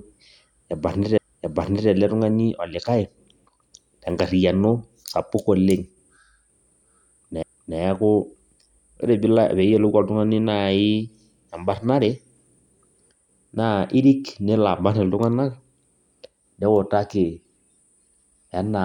ebarnita ele tung'ani olikae, tenkarriyiano sapuk oleng. Neeku, ore peyiolou oltung'ani nai ebarnare, naa irik nelo abarn iltung'anak, niutaki